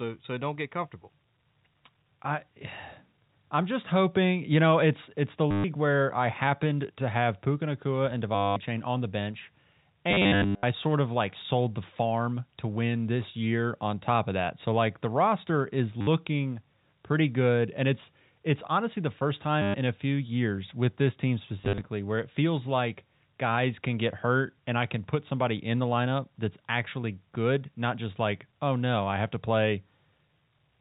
So so don't get comfortable. I I'm just hoping, you know, it's it's the league where I happened to have Puka Nacua and De'Von Achane on the bench, and I sort of like sold the farm to win this year on top of that. So like the roster is looking pretty good, and it's it's honestly the first time in a few years with this team specifically where it feels like guys can get hurt and I can put somebody in the lineup that's actually good, not just like, oh no, I have to play,